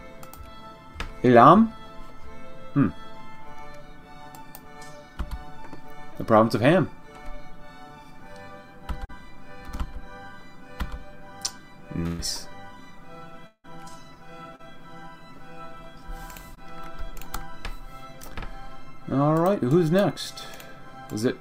Ilam? the province of Ham. Nice. Alright, who's next? Is it,